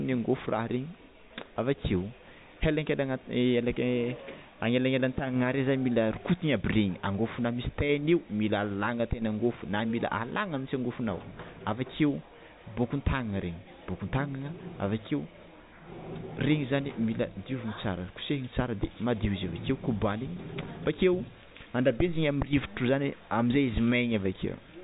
amin'ny angofo raha regny avakeo, helankelana- helakelantangna an'elanelantagnagna regny zany mila rokotona aby regny angofonao misy tainy io mila alagna tain'angofo, na mila alagna mihintsy angofonao, avakeo regny bokon-tagnagna regny bokon-tagnagna avakeo regny zany mila dioviny tsara kosehiny tsara de madio izy avakeo kobaniny bakeo andrabezingna amin'ny rivotro zany amizay maigny izy avakeo.